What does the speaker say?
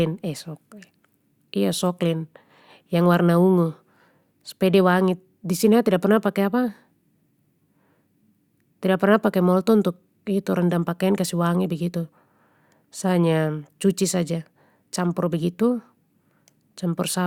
clean eh so clean. Iyo so clean, yang warna ungu, supaya de wangi, disini ha tida pernah pake tida pernah pake molto untuk itu rendam pakaian kasih wangi begitu sa hanya cuci saja campur begitu, campur